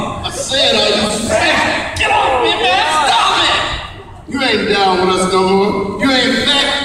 I said, are you fat? Get off me, man. Stop it. You ain't down with us no more. You ain't fat